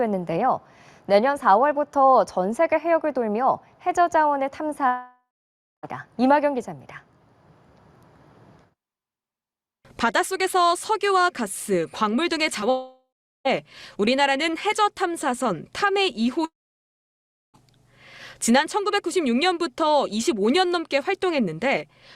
향상됐는데요. 내년 4월부터 전 세계 해역을 돌며 해저 자원을 탐사하는 맡습니다. 이마경 기자입니다. 바닷속에서 석유와 가스, 광물 등의 자원을 위해 우리나라는 해저 탐사선 탐해 2호를 지난 1996년부터 25년 넘게 활동했는데